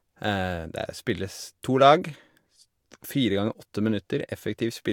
Der spilles to lag, s f fire ganger åtte minutter effektiv